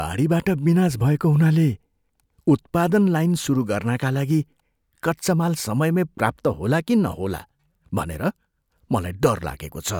बाढीबाट विनाश भएको हुनाले उत्पादन लाइन सुरु गर्नाका लागि कच्चा माल समयमै प्राप्त होला कि नहोला भनेर मलाई डर लागेको छ।